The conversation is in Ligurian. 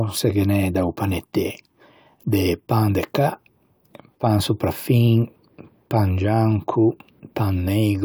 se ghe n'é da-o panettê pan de cà, pan sopraffin, pan gianco, pan neigro,